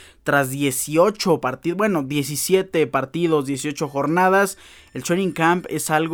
tras 18 partidos, bueno, 17 partidos, 18 jornadas. El training camp es algo